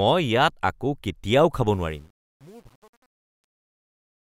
মই ইয়াত আকৌ কেতিয়াও একো খাব নোৱাৰিম, মোৰ ভাতত এটা পঁইতাচোৰা আছে।